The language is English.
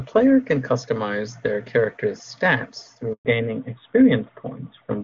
player can customize their character's stats through gaining experience points from